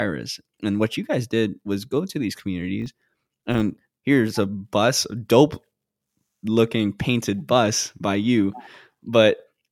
virus and what you guys did was go to these communities and here's a bus a dope looking painted bus by you but